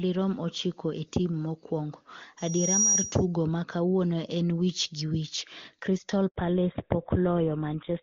madirom ochiko e tim mokwongo 'Adiera mar tugo ma kawuono en wich gi wich. Crystal Palace pok loyo Manchester